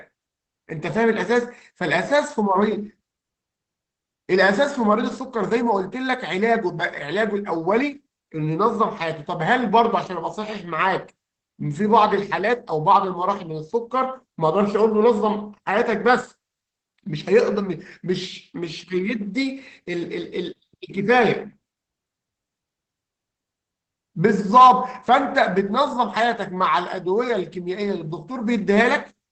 انت فاهم الاساس فالاساس في مريض الاساس في مريض السكر زي ما قلت لك علاجه بقى- علاجه الاولي انه ينظم حياته طب هل برضه عشان ابقى صحيح معاك في بعض الحالات او بعض المراحل من السكر ما اقدرش اقول له نظم حياتك بس مش هيقدر مش مش هيدي ال ال ال الكفايه بالظبط فانت بتنظم حياتك مع الادويه الكيميائيه اللي الدكتور بيديها لك